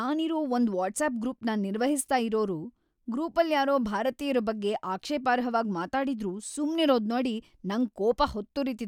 ನಾನಿರೋ ಒಂದ್ ವಾಟ್ಸಾಪ್‌ ಗ್ರೂಪ್‌ನ ನಿರ್ವಹಿಸ್ತಾ ಇರೋರು ಗ್ರೂಪಲ್ಯಾರೋ ಭಾರತೀಯ್ರ ಬಗ್ಗೆ ಆಕ್ಷೇಪಾರ್ಹವಾಗ್‌ ಮಾತಾಡಿದ್ರೂ ಸುಮ್ನಿರೋದ್ನೋಡಿ ನಂಗ್‌ ಕೋಪ ಹೊತ್ತುರಿತಿದೆ.